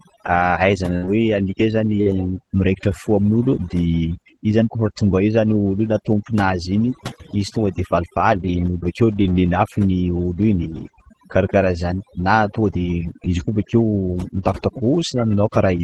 Ah! Ahaizana hoe alika io zany miraikitra fo amin'olo de io zany koafa Tonga eo zany olo io na tompo nazy iny, izy tonga de falifaly bakeo lelelafiny olo iny, karakara zany, na to de izy koa bakeo mitakotakosona aminao kara ino